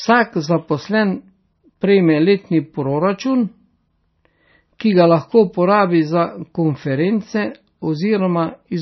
Vsak zaposlen prejme letni proračun, ki ga lahko porabi za konference oziroma